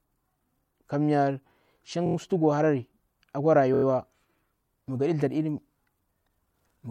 kamya shanga sufi go hara oa rayuwa migha thzdjr